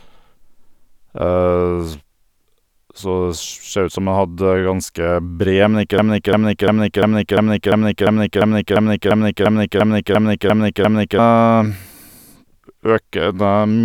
Så det sj ser ut som jeg hadde ganske bred, men ikke med økende